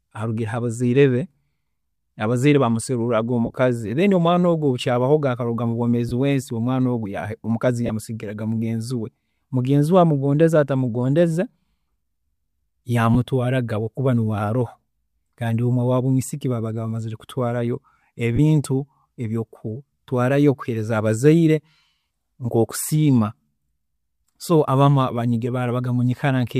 arugire habazairebe, abazaire baamuseruraaga omukazi then omwaana ogu obu kyaabahoga akaruga mubwoomeezi bwensi omwaana ogu omukazi yaamusigiraga mugenzi we, mugenzi we amugondeze atamugondeze yamutwaaraga habwookuba niwe aroho, kandi aba owomwiisika baabaga bamazire kutwaarayo ebintu ebyokutwaarayo kuheereza abazaire nk'okusiima so abamu baara baarabaga munyikara